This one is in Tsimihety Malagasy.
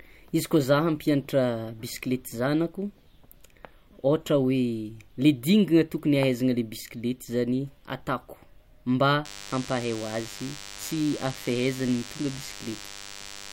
Izy koa zah ampianatra bisiklety zanako ohatra hoe le dingana tokony ahaizana bisiklety zany ataoko mba ampahay hoazy sy afehezany mitondra bisikleta.